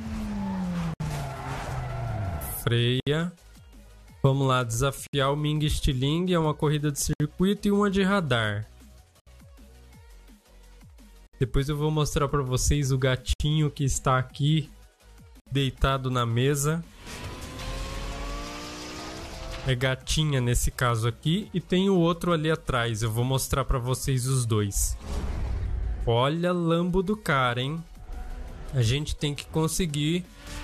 Freia. Vamos lá, desafiar o Ming Stiling é uma corrida de circuito e uma de radar. Depois eu vou mostrar para vocês o gatinho que está aqui deitado na mesa é gatinha nesse caso aqui, e tem o outro ali atrás. Eu vou mostrar para vocês os dois. Olha lambo do cara, hein? A gente tem que conseguir